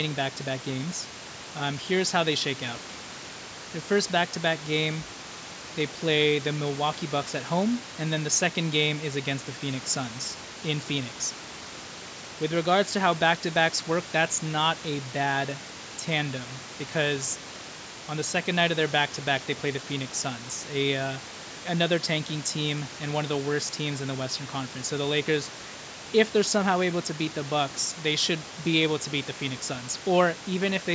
back to back games. Um, here's how they shake out their first back to back game, they play the Milwaukee Bucks at home, and then the second game is against the Phoenix Suns in Phoenix. With regards to how back to backs work, that's not a bad tandem because on the second night of their back to back, they play the Phoenix Suns, a uh, another tanking team and one of the worst teams in the Western Conference. So the Lakers if they're somehow able to beat the Bucks, they should be able to beat the Phoenix Suns. Or even if they